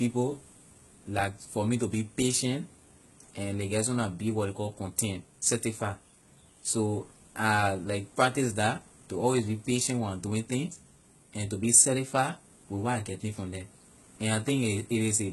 people la for me to be patient and ley get some kind of big word ley call content satisfy so I like pratice that to always be patient when I'm doing things and to be satisfy with what I getting from there and I think it is the